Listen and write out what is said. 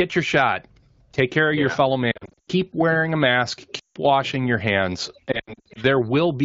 get your shot. Take care of yeah. your fellow man. Keep wearing a mask. Keep washing your hands. And there will be